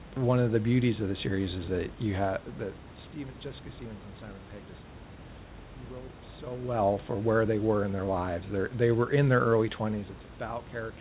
one of the beauties of the series is that you have that Steven Jessica Stevens and Simon Pegg just wrote so well for where they were in their lives. They they were in their early 20s. It's about characters